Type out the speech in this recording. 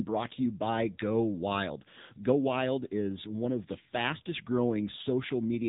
brought to you by Go Wild. Go Wild is one of the fastest growing social media